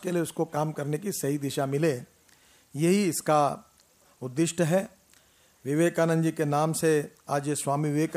के लिए उसको काम करने की सही दिशा मिले यही इसका उद्दिष्ट है विवेकानंद जी के नाम से आज ये स्वामी विवेकानंद